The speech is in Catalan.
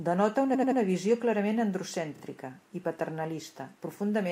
Denota una visió clarament androcèntrica i paternalista profundament